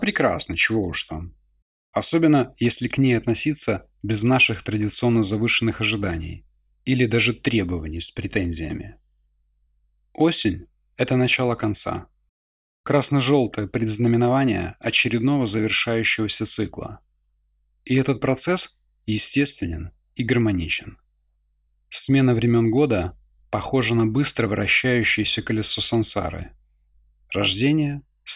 прекрасна, чего уж там. Особенно, если к ней относиться без наших традиционно завышенных ожиданий или даже требований с претензиями. Осень – это начало конца. Красно-желтое предзнаменование очередного завершающегося цикла. И этот процесс естественен и гармоничен. Смена времен года похожа на быстро вращающееся колесо сансары. Рождение,